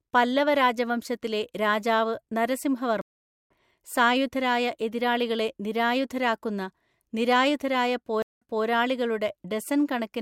പല്ലവ രാജവംശത്തിലെ രാജാവ് നരസിംഹവർമ്മൻ, സായുധരായ എതിരാളികളെ നിരായുധരാക്കുന്ന, നിരായുധരായ പോരാളികളുടെ ഡസൻ കണക്കിന്